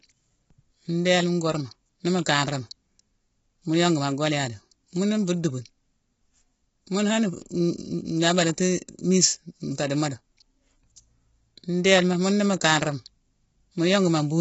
Ndééle ngeurma ni mu kanrami, mu yongumi a golyadima, mune nfu dubune. Mune hani-n-nlaa badati mis, nfé di modo. Ndéélma mune ni mu kanrami, mu yongumi an